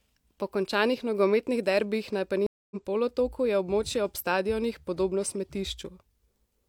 Po končanih nogometnih derbijih na Apeninskem polotoku je območje ob stadionih podobno smetišču.